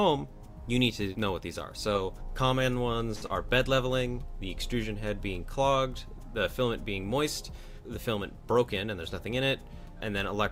home, you need to know what these are. So common ones are bed leveling, the extrusion head being clogged, the filament being moist, the filament broken and there's nothing in it, and then